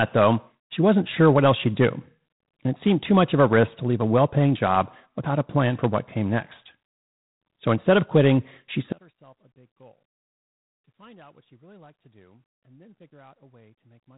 that, though, she wasn't sure what else she'd do, and it seemed too much of a risk to leave a well paying job without a plan for what came next. So instead of quitting, she set herself a big goal to find out what she really liked to do and then figure out a way to make money